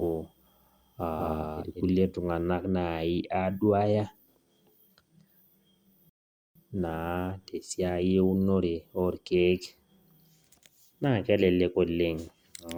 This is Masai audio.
irkulie tung'anak naaji aaduya tesiai oorkiek naa kelelek oleng